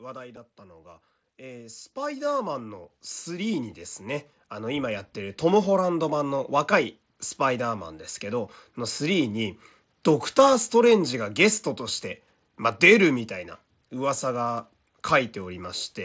話題だったのが、えー、スパイダーマンの3にですね、あの、今やってるトム・ホランド版の若いスパイダーマンですけど、の3に、ドクター・ストレンジがゲストとして、まあ、出るみたいな噂が書いておりまして、